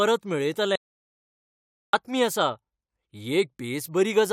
परत मेळयतलें बातमी आसा. ही एक बेसबरी गजाल.